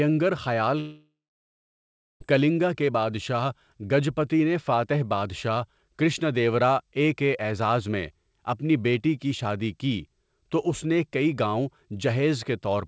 آینگر خیال کلنگا کے بادشاہ گجپتی نے فاتح بادشاہ کرشنا دیوراے کے اعزاز میں اپنی بیٹی کی شادی کی تو اس نے کئی گاؤں جہیز کے طور